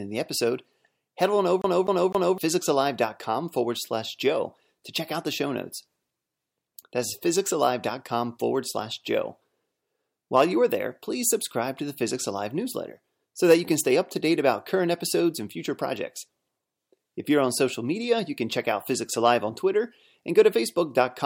in the episode, head on over physicsalive.com forward slash Joe to check out the show notes. That's physicsalive.com forward slash Joe. While you are there, please subscribe to the Physics Alive newsletter so that you can stay up to date about current episodes and future projects. If you're on social media, you can check out Physics Alive on Twitter and go to facebook.com